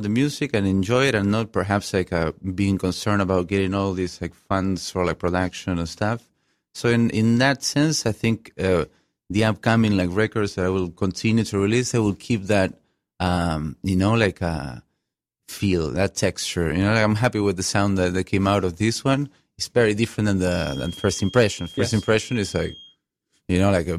the music and enjoy it and not perhaps like uh, being concerned about getting all these like funds for like production and stuff so in in that sense i think uh, the upcoming like records that i will continue to release i will keep that um, you know like uh, feel that texture you know like i'm happy with the sound that, that came out of this one it's very different than the than first impression first yes. impression is like you know, like a